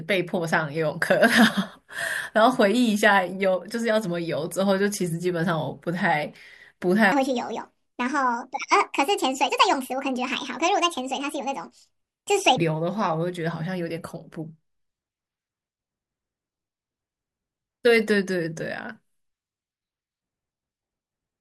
被迫上游泳课，然后然后回忆一下游就是要怎么游之后，就其实基本上我不太不太会去游泳，然后对啊，呃，可是潜水就在游泳池，我可能觉得还好，可是如果在潜水，它是有那种就是水流的话，我就觉得好像有点恐怖。对对对对啊，